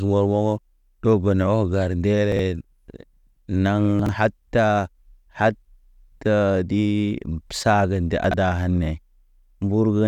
ɔr wɔgɔ togo na oo gardere. Naŋ hata hat, Te di, bəsa de ada nee. Mbur ge